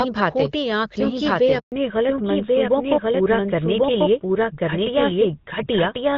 अब फूटी आँख नहीं भाते, क्योंकि वे अपने गलत मंसूबों को पूरा करने के लिए घटिया से घटिया